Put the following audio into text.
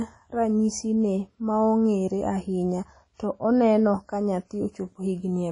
ranyisine maong`ere ahinya to oneno kanyathi ochopo higni